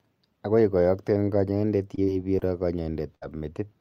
agoy koyagten kanyaindet iwe ibiro kanyaindet ab metit